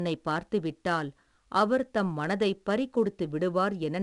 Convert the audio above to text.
தன்னைப் பார்த்து விட்டால், அவர் தம் மனதைப் பறிகொடுத்து விடுவார் என